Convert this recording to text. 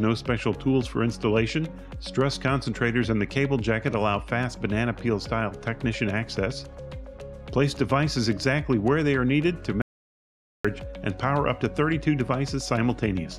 no special tools for installation. Stress concentrators and the cable jacket allow fast banana peel style technician access. Place devices exactly where they are needed to coverage and power up to 32 devices simultaneously.